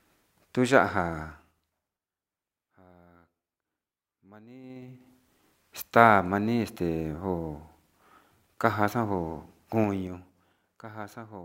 mani